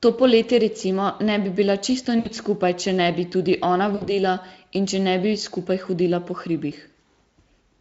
To poletje recimo ne bi bila čisto nič skupaj, če ne bi tudi ona vodila in če ne bi skupaj hodila po hribih.